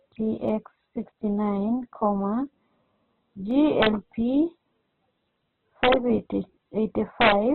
Katx69, GLP585